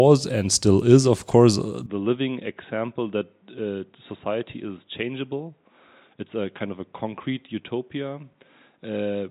was and still is, of course, the living example that uh, society is changeable. It's a kind of a concrete utopia uh,